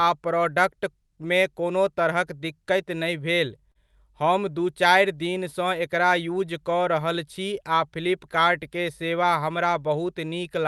आ प्रॉडक्टमे कोनो तरहक दिक्कति नहि भेल। हम दू चारि दिनसँ एकरा युज कऽ रहल छी आ फ्लिपकार्ट के सेवा हमरा बहुत नीक